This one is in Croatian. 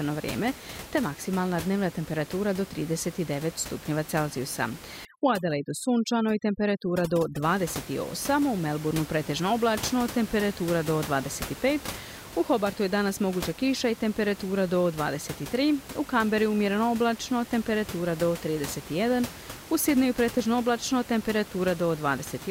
vrijeme, te maksimalna dnevna temperatura do 39 stupnjeva Celzijusa. U Adelaidu sunčano i temperatura do 28, u Melbourneu pretežno oblačno, temperatura do 25, u Hobartu je danas moguća kiša i temperatura do 23, u Kamberi umjereno oblačno, temperatura do 31, u Sidneju pretežno oblačno, temperatura do 28,